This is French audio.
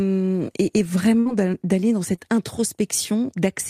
et, vraiment d'aller dans cette introspection,